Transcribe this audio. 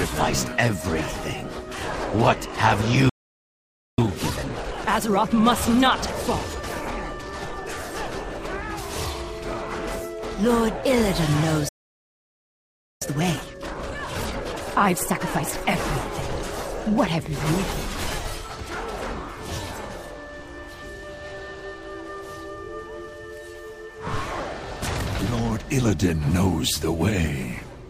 given? everything. What have you given? Azeroth must not fall. Lord Illidan knows the way. I've sacrificed everything. What have you needed? Lord Illidan knows the way.